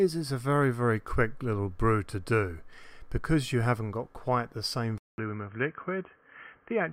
is it's a very very quick little brew to do. Because you haven't got quite the same volume of liquid the